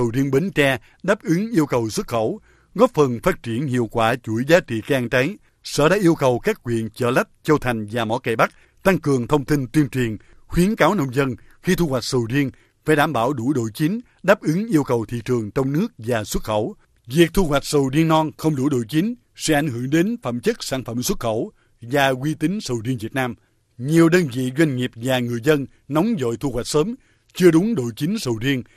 riêng Bến Tre đáp ứng yêu cầu xuất khẩu, góp phần phát triển hiệu quả chuỗi giá trị cây ăn trái, Sở đã yêu cầu các huyện Chợ Lách, Châu Thành và Mỏ Cày Bắc tăng cường thông tin tuyên truyền, khuyến cáo nông dân khi thu hoạch sầu riêng phải đảm bảo đủ độ chín, đáp ứng yêu cầu thị trường trong nước và xuất khẩu. Việc thu hoạch sầu riêng non không đủ độ chín sẽ ảnh hưởng đến phẩm chất sản phẩm xuất khẩu và uy tín sầu riêng Việt Nam – nhiều đơn vị doanh nghiệp và người dân nóng dội thu hoạch sớm, chưa đúng độ chín sầu riêng,